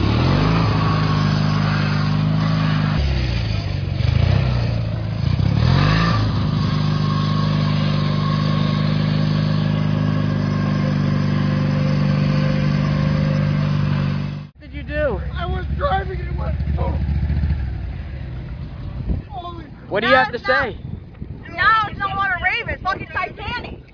to Stop. say? No, it's no longer Raven. It's fucking Titanic.